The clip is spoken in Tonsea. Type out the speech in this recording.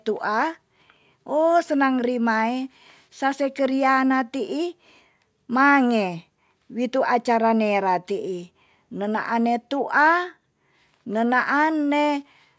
tu'a o senang rimae, sa se keriana ti'i mange, wi tu acara ne ra ti'i. ne naan ne tu'a, ne naan ne